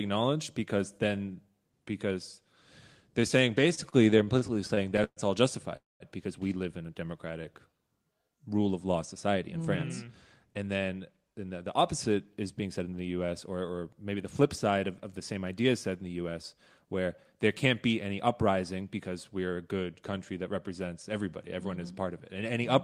acknowledged because then because they're saying basically they're implicitly saying that's all justified because we live in a democratic rule of law society in mm. france mm-hmm. and then and the, the, opposite is being said in the us or, or maybe the flip side of, of the same idea is said in the us where there can't be any uprising because we're a good country that represents everybody. Everyone mm-hmm. is part of it. And any